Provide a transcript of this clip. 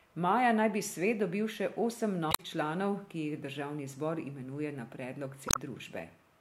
Maja naj bi svet dobil še osem članov, ki jih državni zbor imenuje na predlog družbe.